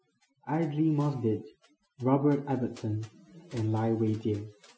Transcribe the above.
Aidli Mosbit Robert Ibbetson and Lai Weijie